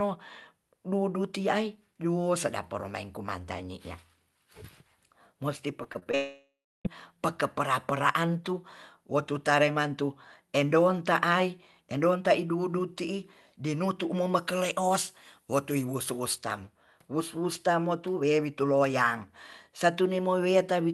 duduti ai yu sedap poromeiku manta ni'ya musti moke peke pera-peraan tu waktu tare mantu endo ta'ai endon ta'i dudu ti'i dinotu memokele os wotuiwoso wos tam, wos-wos tamu tu wewi tu loyang satu nemo weta